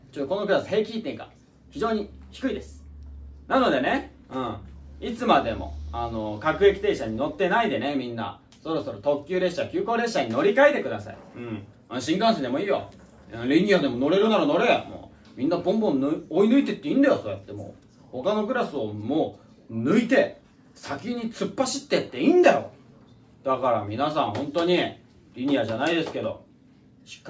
ちょっとこのクラス平均点が非常に低いですなのでね、うん、いつまでも、あのー、各駅停車に乗ってないでねみんなそろそろ特急列車急行列車に乗り換えてください、うん、新幹線でもいいよリニアでも乗れるなら乗れもうみんなボンボン追い抜いてっていいんだよそうやってもう他のクラスをもう抜いて先に突っ走ってっていいんだよだから皆さん本当にリニアじゃないですけどしっか